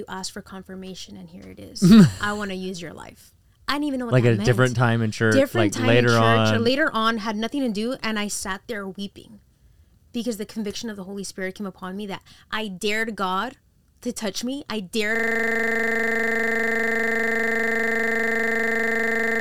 asked for confirmation, and here it is. I want to use your life. I didn't even know what like a meant. different time in church, different like time later in church on. or later on had nothing to do, and I sat there weeping because the conviction of the Holy Spirit came upon me that I dared God to touch me. I dared